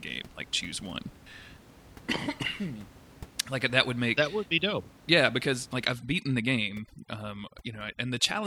game. Like choose one like that would make that would be dope yeah because like i've beaten the game um you know and the chalice